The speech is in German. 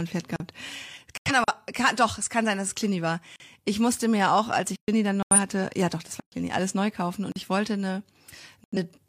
ein Pferd gehabt. Kann aber, kann, doch, es kann sein, dass es Clini war. Ich musste mir ja auch, als ich Clini dann neu hatte, ja doch, das Clini, alles neu kaufen und ich wollte eine eine